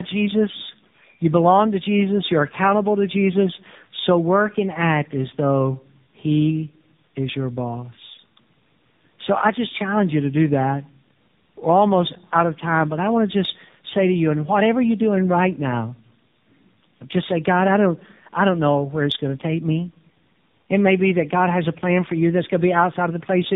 Jesus you belong to Jesus, you're accountable to Jesus, so work and act as though He is your boss. So I just challenge you to do that. We're almost out of time, but I want to just say to you, and whatever you're doing right now, just say, God, I don't, I don't know where it's going to take me. It may be that God has a plan for you that's going to be outside of the place that